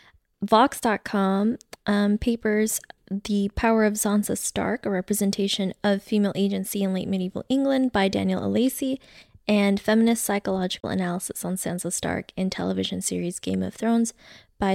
vox.com, um, papers The Power of Sansa Stark, a representation of female agency in late medieval England by Daniel Alacy, and feminist psychological analysis on Sansa Stark in television series Game of Thrones by